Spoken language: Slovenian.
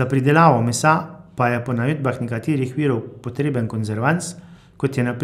Za pridelavo mesa pa je po navedbah nekaterih virov potreben konzervans, kot je na